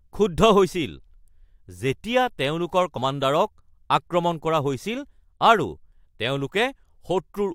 ক্ষুব্ধ হৈছিল যেতিয়া তেওঁলোকৰ কমাণ্ডাৰক আক্ৰমণ কৰা হৈছিল আৰু তেওঁলোকে শত্ৰুৰ